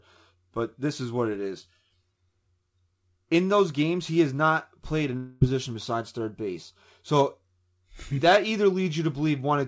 but this is what it is. In those games, he has not played another position besides third base. So that either leads you to believe one of